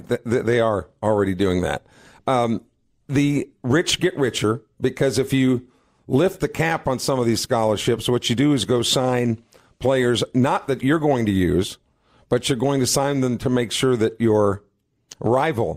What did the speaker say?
Th- th- they are already doing that. Um, the rich get richer because if you lift the cap on some of these scholarships, what you do is go sign players not that you're going to use, but you're going to sign them to make sure that your rival